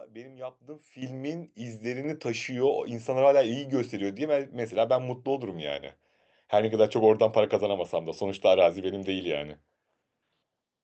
benim yaptığım filmin izlerini taşıyor insanlar hala iyi gösteriyor diye ben- mesela ben mutlu olurum yani. Her ne kadar çok oradan para kazanamasam da sonuçta arazi benim değil yani.